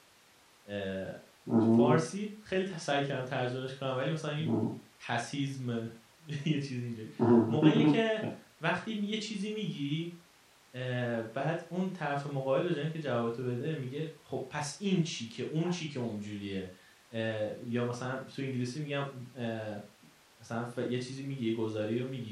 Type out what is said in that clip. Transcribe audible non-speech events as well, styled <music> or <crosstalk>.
فارسی خیلی سعی کردم ترجمهش کنم ولی مثلا این پسیزم <laughs> یه چیزی اینجا موقعی که <laughs> وقتی یه چیزی میگی بعد اون طرف مقابل رو که جوابتو بده میگه خب پس این چی که اون چی که اونجوریه یا مثلا تو انگلیسی میگم مثلا یه چیزی میگی یه رو میگی